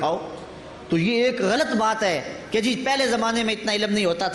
तो ये एक गलत बात है कि जी पहले ज़माने में इतना इलम नहीं होता